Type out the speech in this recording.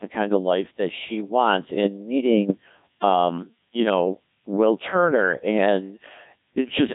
the kind of life that she wants and meeting um, you know will turner and just